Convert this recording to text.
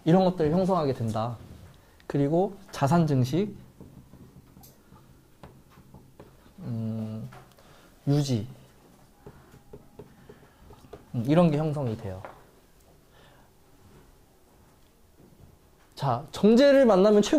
이런 것들을 형성하게 된다. 그리고 자산 증식, 음, 유지, 음, 이런 게 형성이 돼요. 자, 정제를 만나면